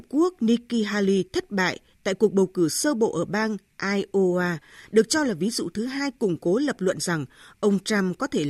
Quốc Nikki Haley thất bại tại cuộc bầu cử sơ bộ ở bang Iowa được cho là ví dụ thứ hai củng cố lập luận rằng ông Trump có thể